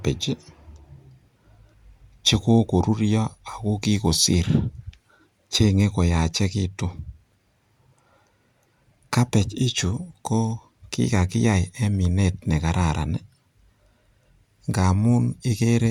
cabbage chekokorurio ot kosir. Che kikoyachekitu. Cabbage ichu ko kikakiyai eng minet nekararan. Ngamun igere